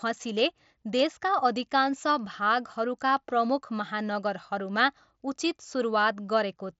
फसींले देशका अधिकांश भागहरूका प्रमुख महानगरहरूमा उचित सुरुवात गरेको